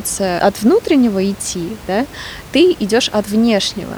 от внутреннего идти, да, ты идешь от внешнего.